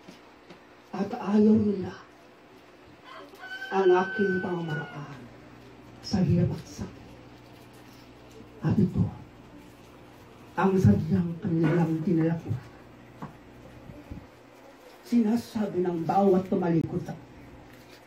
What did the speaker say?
At ayaw nila ang aking pamamaraan sa hirap at sakit. At ito, ang sadyang kanilang tinalakuhan sinasabi ng bawat tumalikod sa